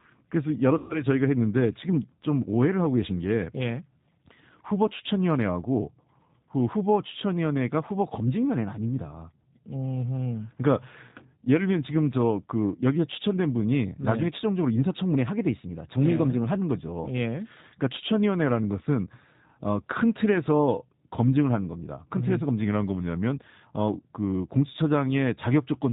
그래서 여러 저희가 했는데 지금 좀 오해를 하고 계신 게 예. 후보 추천위원회하고 후, 후보 추천위원회가 후보 검증위원회는 아닙니다. 음흠. 그러니까 예를 들면 지금 저 그 여기서 추천된 분이 네. 나중에 최종적으로 인사청문회 하게 돼 있습니다. 정밀 예. 검증을 예. 하는 거죠. 예. 그러니까 추천위원회라는 것은 어큰 틀에서 검증을 하는 겁니다. 큰 음. 틀에서 음. 검증이라는 건 뭐냐면 어그 공수처장의 자격 조건들